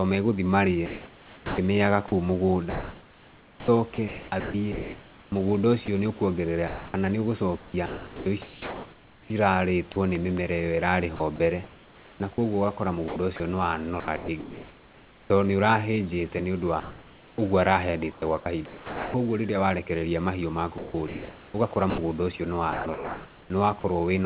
magũthiĩ marĩe makĩmĩaga kũu mũgũnda, acoke athiĩ mũgũnda ũcio nĩ ũkuongerera kana nĩ ũgũcokia indo icio cirarĩtwo nĩ mĩmera ĩyo ĩrarĩho mbere, na koguo ũgakora mũgũnda ũcio nĩ wanora rĩngĩ, tondũ nĩ ũrahĩnjĩte nĩũndũ wa ũguo araheanĩte gwa kahinda karaya koguo rĩrĩa warekereria mahiũ maku kũrĩa, ũgakora mũgũnda ũcio nĩ wanora, nĩ wakorwo wĩna